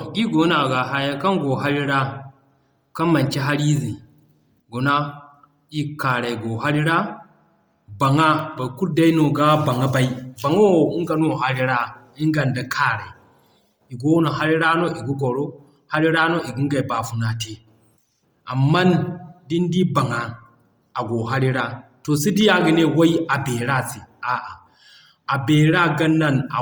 ii goono aga yaha kaŋ goo hari ra kaŋ manci hari ze. Guna kaaray go hari ra, baŋa boro kulu day no ga baŋa bay. Baŋa no nga no hari ra nga da kaaray i goono hari ra no iga goro, hari ra no iga ngey baafuna te. Amman din di baŋa a goo hari ra, to si diya ka ne way a beera se a'a. A beera ga nan a